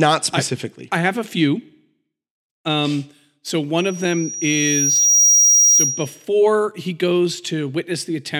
Not specifically. I, I have a few. Um, so one of them is so before he goes to witness the attempt